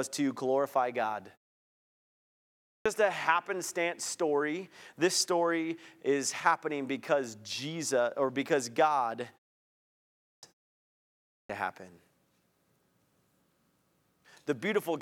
to glorify God. just a happenstance story. This story is happening because Jesus or because God to happen. The beautiful